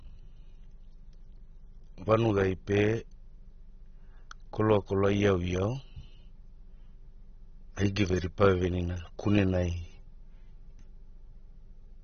vanugai pe koloa koloa iau iau, ai ge ve ripa vevenina, kunenai,